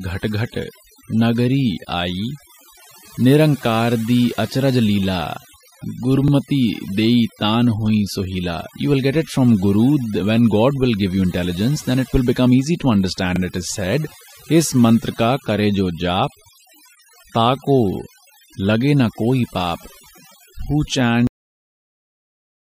घट घट नगरी आई निरंकार दी अचरज लीला गुरमति देई तान हुई सोहिला you will get it from guru when God will give you intelligence then it will become easy to understand it is said इस मंत्र का करे जो जाप ताको लगे ना कोई पाप हु चैंड्स